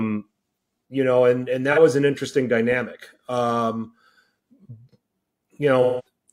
you know, and and that was an interesting dynamic. Um, you know,